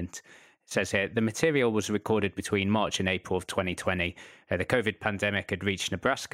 says here the material was recorded between March and April of 2020. Uh, the COVID pandemic had reached Nebraska,